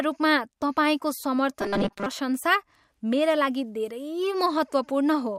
रूपमा तपाईँको समर्थन अनि प्रशंसा मेरा लागि धेरै महत्त्वपूर्ण हो।